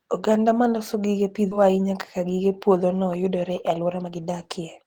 Oganda ma loso gige pidho ahinya kaka gige puodhono yudore e alwora ma gidakie.